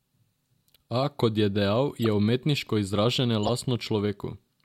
A, kot je dejal, je umetniško izražanje lastno človeku.